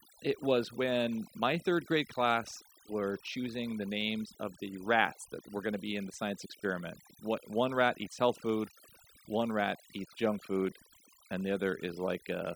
it was when my third grade class were choosing the names of the rats that were going to be in the science experiment. What one rat eats health food, one rat eats junk food, and the other is like uh,